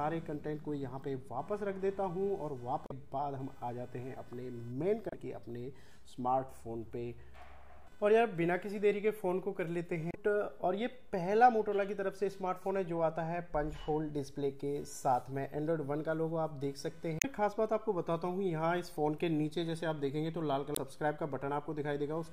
content को यहाँ पे वापस रख देता हूँ और वापस बाद हम आ जाते हैं अपने मेन कि अपने स्मार्टफोन पे और यार बिना किसी देरी के फ़ोन को कर लेते हैं बूट और ये पहला मोटोला की तरफ से स्मार्टफोन है जो आता है पंच होल डिस्प्ले के साथ में एंड्रॉयड वन का लोगो आप देख सकते हैं खास बात आपको बताता हूँ यहाँ इस फ़ोन के नीचे जैसे आप देखेंगे तो लाल कलर सब्सक्राइब का बटन आपको दिखाई देगा उसको